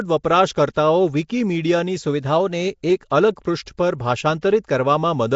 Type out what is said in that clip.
વપરાશકર્તાઓ વિકીમીડિયાની સુવિધાઓને એક અલગ પૃષ્ઠ પર ભાષાંતરિત કરવામાં